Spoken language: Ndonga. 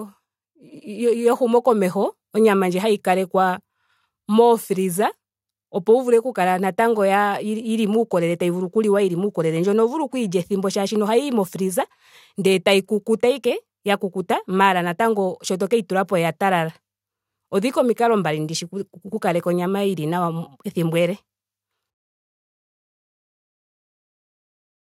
yo yehumokomeho. onyama ndji hayi kalekwa moo freezer opo wu vule oku kala natango ya- yili muukolele tayi vulu oku liwa yili muukolele. Ndjono oho vulu okuyi lya ethimbo shaashino ohayiyi mo freezer ndele tayi kukuta ashike. ya kukuta maara natango sho tokeyi tulapo oya talala. Odho ashike omikalo mbali ndishi oku- oku kaleka onyama yili nawa mo- ethimbo ele